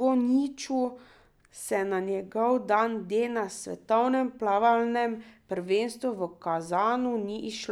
Dugonjiću se na njegov dan D na svetovnem plavalnem prvenstvu v Kazanu ni izšlo.